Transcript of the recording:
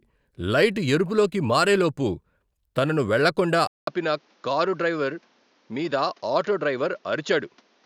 Light ఎరుపులోకి మారే లోపు తనను వెళ్లకుండా ఆపిన కారు డ్రైవర్ మీద ఆటో డ్రైవర్ అరిచాడు.